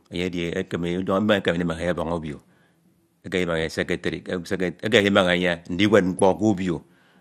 enye. mmo ekenek enye mkpo k’ebi. ekeme ndimek enye o̱bon̄ obio. ekeme ndimek enye seketery ekeme ndimek enye ndinwed mkpo ke